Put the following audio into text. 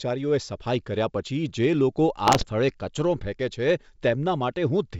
કર્મચારીઓએ સફાઈ કર્યા પછી જે લોકો આ સ્થળે કચરો ફેંકે છે તેમના માટે હું